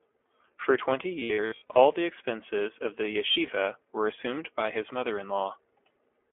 For twenty years all the expenses of the yeshiva were assumed by his mother-in-law.